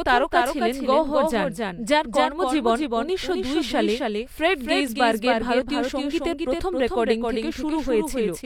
প্রথম তারকা ছিলেন গওহর জান, যাঁর কর্মজীবন উনিশশো দুই সালে ফ্রেড গেইসবার্গের ভারতীয় সঙ্গীতের প্রথম রেকর্ডিং থেকে শুরু হয়েছিল।